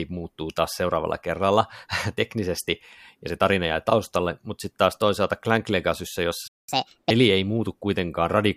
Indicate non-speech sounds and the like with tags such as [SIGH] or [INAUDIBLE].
muuttuu taas seuraavalla kerralla [LAUGHS] teknisesti, ja se tarina jää taustalle, mutta sitten taas toisaalta Clank Legacyssä, jossa se peli ei muutu kuitenkaan